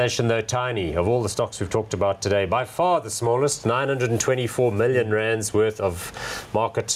though tiny, of all the stocks we've talked about today, by far the smallest, 924 million rands worth of market